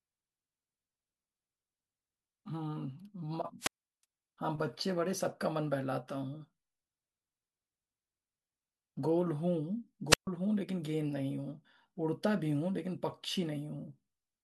हम्म म- हाँ बच्चे बड़े सबका मन बहलाता हूँ गोल हूँ गोल हूँ लेकिन गेंद नहीं हूँ उड़ता भी हूँ लेकिन पक्षी नहीं हूँ